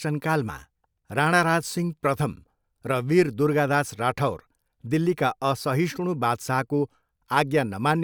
शासनकालमा राणाराज सिंह प्रथम र वीर दुर्गादास राठौर दिल्लीका असहिष्णु बादशाहको आज्ञा